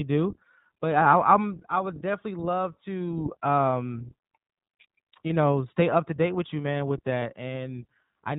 do. But I, I'm I would definitely love to um, you know, stay up to date with you, man, with that and I